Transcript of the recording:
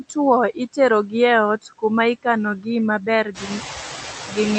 two itero gi e ot, kuma ikano gi maber gi